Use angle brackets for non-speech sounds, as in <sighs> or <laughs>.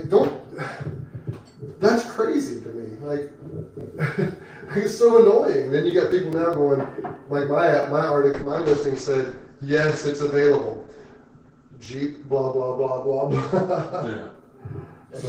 don't. <sighs> That's crazy to me. Like, <laughs> <laughs> it's so annoying. Then you got people now going, like my my article, my listing said, yes, it's available. Jeep, blah blah blah blah blah. yeah. <laughs> It's so,